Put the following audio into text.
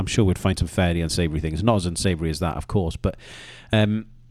sure we'd find some fairly unsavoury things. Not as unsavoury as that, of course, but. Um,